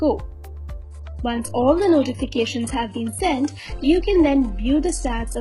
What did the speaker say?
go. Once all the notifications have been sent, you can then view the stats